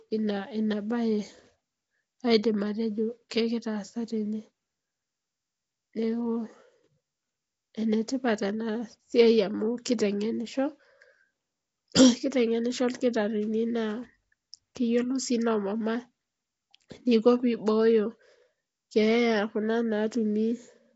ina enabae aidim atejo, kekira aasa tene. Neeku, enetipat enasiai amu kiteng'enisho, kiteng'enisho irkitaarrini naa, keyiolou si nomama eniko pibooyo keeya ekuna natumi